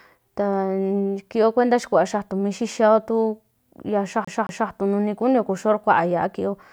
ntaa kioo cuenta xaa kuva xatuu mi xixiao, ta ku ya xiatuu nuni kunio kuyuuo ta kuaa ya'a kiyoo,